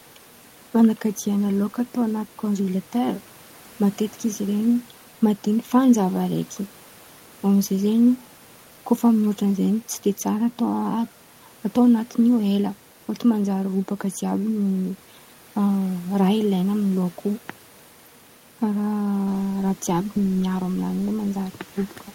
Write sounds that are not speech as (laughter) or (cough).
Fanakajian̈a laôko atao an̈aty konzelatera matetiky izy ren̈y madin̈y fanjava raiky amizay zen̈y kô fa mihôtra zen̈y tsy de tsara atao an̈atinio ela fôtiny manjary robaka jiàby (hesitation) raha ilain̈a amy laôko io karàha raha jiàby miaro amin̈any in̈y manjary robaka.